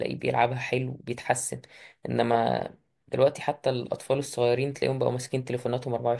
بيلعبها حلو بيتحسن إنما دلوقتي حتى الأطفال الصغيرين تلاقيهم بقوا ماسكين تليفوناتهم 24